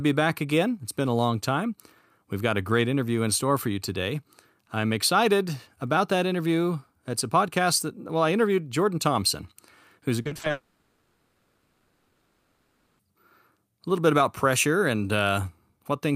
be back again. It's been a long time. We've got a great interview in store for you today. I'm excited about that interview. It's a podcast that, well, I interviewed Jordan Thompson, who's a good family a little bit about pressure and uh, what things